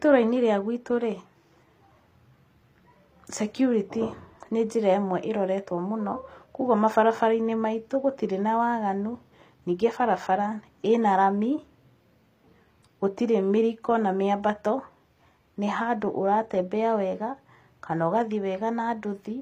Itũra-inĩ rĩa gwitũ rĩ, security nĩ njĩra ĩmwe ĩroretwo mũno mũno, koguo mabarabara-inĩ maitũ gũtirĩ na waaganu. Ningĩ barabara ĩna rami, gũtirĩ mĩriko na mĩambato. Nĩ handũ ũra tembea wega na ũgathiĩ kana ũgathiĩ wega na nduthi